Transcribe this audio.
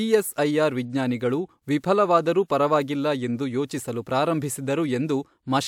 CSIR ವಿಜ್ಞಾನಿಗಳು ವಿಫಲವಾದರೂ ಪರವಾಗಿಲ್ಲ ಎಂದು ಯೋಚಿಸಲು ಪ್ರಾರಂಭಿಸಿದರು ಎಂದು